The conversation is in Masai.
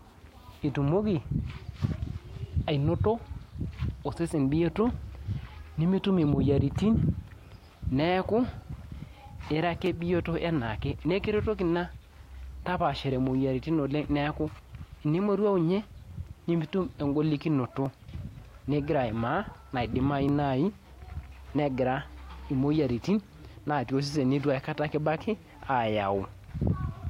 peitumokibainoto osesen bioto nimitum moyiaritin neaku ira ake bioto anaake na ekiretoki ina tapaashare moyiaritin neaku tenimimoruau inye nimitum engolikino nigira aimaa moyiaritin natii osesen nitu aikata kibaki ayau.